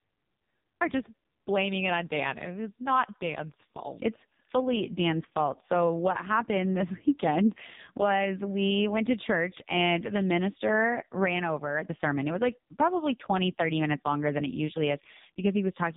Are just blaming it on Dan. It is not Dan's fault. It's fully Dan's fault. So what happened this weekend was we went to church and the minister ran over the sermon. It was like probably 20 30 minutes longer than it usually is because he was talking